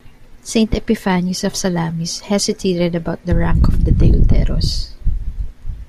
Saint Epiphanius of Salamis hesitated about the rank of the deuteros.